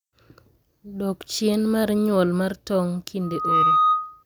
dok chin mar nyuol mar tong' kinde oro.